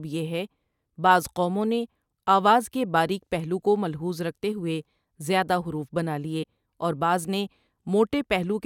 یہ ہے بعض قوموں نے آواز کے باریک پہلو کو ملحوظ رکھتے ہوئے زیادہ حروف بنالئے اور بعض نے موٹے پہلو